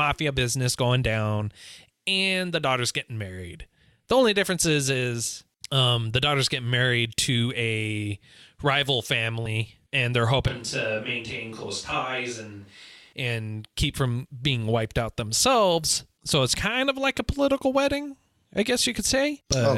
mafia business going down, and the daughter's getting married. The only difference is is um, the daughter's getting married to a rival family, and they're hoping to maintain close ties and and keep from being wiped out themselves. So it's kind of like a political wedding, I guess you could say. But,